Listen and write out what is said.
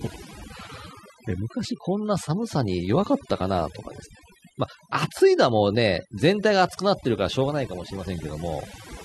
え、昔こんな寒さに弱かったかなとかですね。まあ、暑いのはもうね、全体が暑くなってるからしょうがないかもしれませんけども、